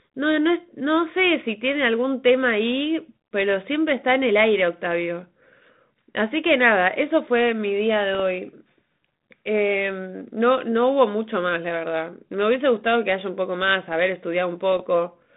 no, no, es- no sé si tiene algún tema ahí, pero siempre está en el aire, Octavio. Así que nada, eso fue mi día de hoy. Eh, no, no hubo mucho más, la verdad. Me hubiese gustado que haya un poco más, haber estudiado un poco,